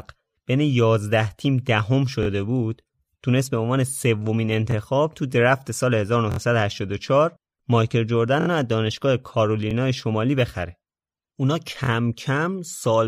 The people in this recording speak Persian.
بین 11 تیم دهم شده بود تونست به عنوان سومین انتخاب تو درفت سال 1984 مایکل جردن رو از دانشگاه کارولینای شمالی بخره اونا کم کم سال